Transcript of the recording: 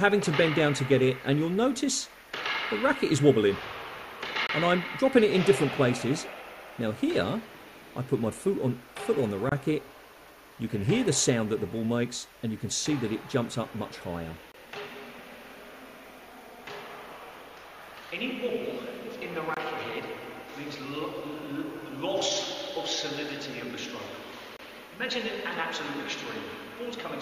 having to bend down to get it and you'll notice the racket is wobbling and I'm dropping it in different places now here I put my foot on foot on the racket you can hear the sound that the ball makes and you can see that it jumps up much higher any ball in the racket head means loss of solidity of the stroke imagine an absolute extreme ball's coming